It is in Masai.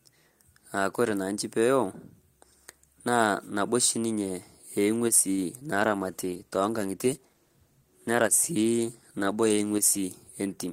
aa kore naa nchiipeo naa nabo shii ninyee e enwuesi naaramati to nkaanyitei neraa sii naboo e nwuesi entiim.